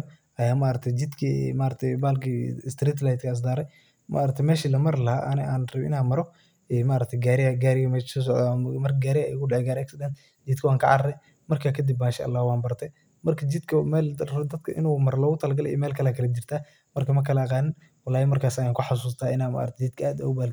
Aya maaragtay jeedka maaragtay bahalka straight lain Aya saaray maargtay meshi lamarlahay an rabay Ina maaroh, ee maaragtay Gaarika mesha sosocdoh gaari Aya igu dacay accident jeedka wan kacararay, marka kadib bahashan bartay marka jeedka meel dadka ini maaroh, lagu talaagalay iyo meelkali kalajeeran, marka makala aqaanin wallahi markasi Aya ku xasustahina maargtahay jeedka aad u